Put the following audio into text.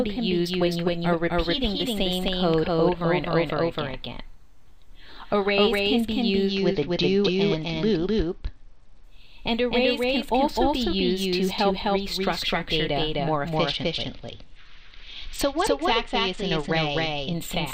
can be used when you are repeating the same code over and over again. Arrays can be used with a do end loop, and arrays can also be used to help restructure data more efficiently. So what exactly is an array in SAS?